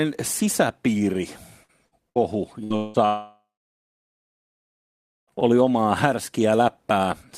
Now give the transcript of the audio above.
sisäpiiri kohu, jossa oli omaa härskiä läppää,